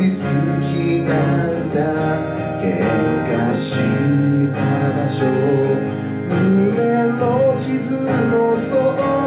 好きな歌喧嘩した場所胸の傷の底